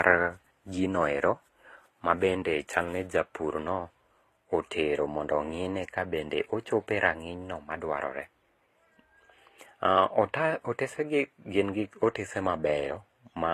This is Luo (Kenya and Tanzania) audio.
mar ji no ero ma bende chalni japur no otero mondo ongí ne ka bende ochopo e rangínyno madwarore. Otas, otese gi gin gik otese mabeyo